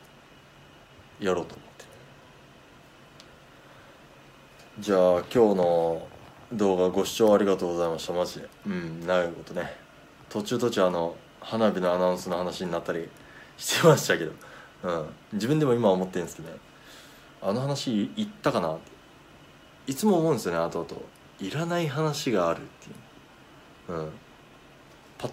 やろうと思うじゃあ今日の動画ご視聴ありがとうございましたマジでうん長いことね途中途中あの花火のアナウンスの話になったりしてましたけど、うん、自分でも今思ってるんですけどねあの話言ったかなっていつも思うんですよね後々いらない話があるっていう、うん、パッ